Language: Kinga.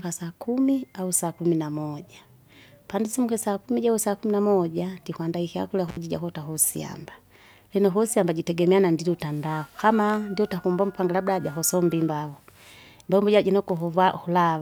sakumi! au sakumi namoja, pandisimuke saumi jou sakumi namoja! ndikwandaa ikyakurya kwaji jakutavusyamba, lino kusyamba jitegemeana ndiluta ndaa, kama ndiuta kumbombo pangi labda jakusomba imbawu, imbombo jira jinokwa uvuva- ukulava